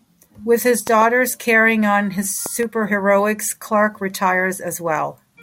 With his daughters carrying on his superheroics, Clark retires as well.